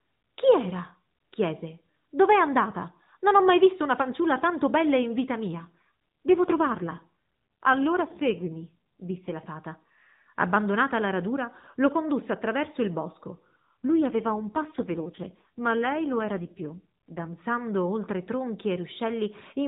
Chi era? chiese. Dov'è andata? Non ho mai visto una fanciulla tanto bella in vita mia. Devo trovarla. Allora seguimi, disse la fata. Abbandonata la radura, lo condusse attraverso il bosco. Lui aveva un passo veloce, ma lei lo era di più. Danzando oltre tronchi e ruscelli,